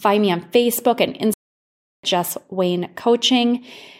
find me on Facebook and Instagram Jess Wayne Coaching.